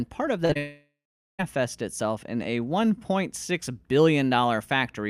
part of that manifest itself in a $1.6 billion factory